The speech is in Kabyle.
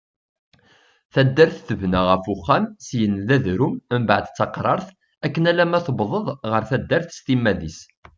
Taddart, tebna ɣef uxxam, syin n d adrum mbeɛd d taqrart, akken alamma tewwḍeḍ ɣer taddart s timmad-is.